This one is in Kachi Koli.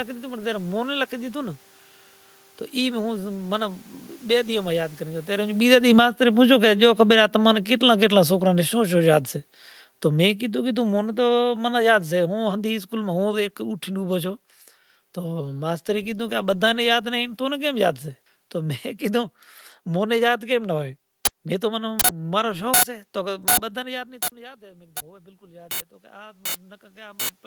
لکھی دھیدوں تے پڑں مونے لکھی دھیدوں تو ایں موں از منم بہ دھیا موں یاد کریجو تو تیراں جو بیجے تھی ماسترے پوچھوں کہ جو کھبےاں تمنے کیٹلا کیٹلا سوکرا نے شوں شوں یاد شے۔ تو میں کیدھوں کہ مونے توں منا یاد سہ ھوں ھدی اسکول ما ھوں وے کہ اُٹھنوں وجوں تو ماسترے گھیدھوں کہ اں بدھائنے یاد نہیں تو نے کیم یاد شے۔ تو میں گھیدھوں مونے یاد کیم نہ ھوئے۔ اے تو منم مارو شوق شے تو بدھائنے یاد نہیں تنے یاد ھے۔ موں نے گھیدھوں کہ ھوئے منے یاد شے۔ تو آں نکاکے آ پڑیوں ھے